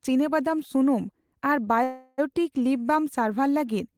ᱪᱤᱱᱟᱵᱟᱫᱟᱢ ᱥᱩᱱᱩᱢ ᱟᱨ ᱵᱟᱭᱚᱴᱤᱠ ᱞᱤᱯ ᱵᱟᱢ ᱥᱟᱨᱵᱷᱟᱨ ᱞᱟᱹᱜᱤᱛ